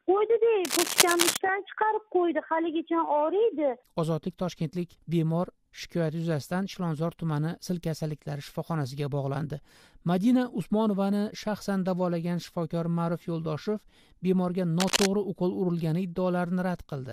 qo'ydida pochkamni ishdan chiqarib qo'ydi haligacha og'riydi ozodlik toshkentlik bemor shikoyati yuzasidan chilonzor tumani sil kasalliklari shifoxonasiga bog'landi madina usmonovani shaxsan davolagan shifokor ma'ruf yo'ldoshev bemorga noto'g'ri ukol urilgani iddaolarini rad qildi